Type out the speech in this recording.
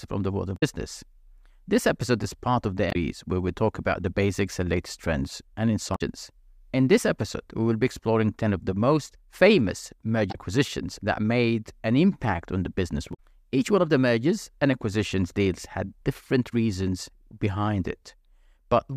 from the world business. This episode is part of the series, where we talk about the basics and latest trends and insights acquisitions. In this episode, we will be exploring 10 of the most famous mergers acquisitions that made an impact on the business Each one of the mergers and acquisitions deals had different reasons behind it but